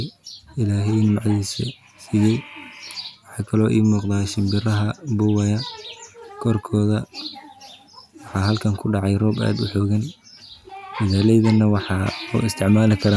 illahey nimcadis siye, maxa kale oo ii muuqda shimbira buuya korkoda waxa halkan kudhace Rob aad uxoogan, udaaleydan na waxaa u isticmaali